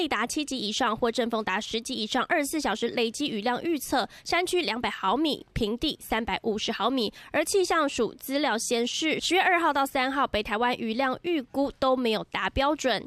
力达七级以上或阵风达十级以上，二十四小时累积雨量预测山区两百毫米，平地三百五十毫米。而气象署资料显示，十月二号到三号北台湾雨量预估都没有达标准，